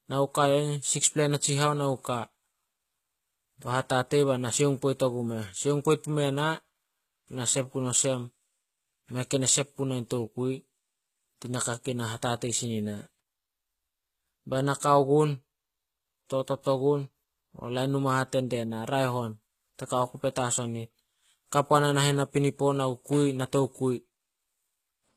Na ku a eh siks pla natsihao na gu ka to hatatei be na sioung poit agumeh. Sioung poit pume na, be na sep gun olsem, mei ken e sep puna tokui tin naka kei na hatatei sin ina. Ba na kao gun totot ogun, Lain numa hate die na, raeh on ta kao ku petas onit. Ka puana nahen napinip, na ku kui na tokui.